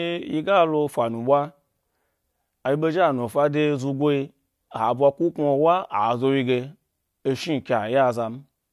Nɗye-yiga lo ‘fa nu ɓwa a-ɓe zhia nufa de, zugoe a bwa ku knu’o wa azo wyi ge, e shni ke a ye azam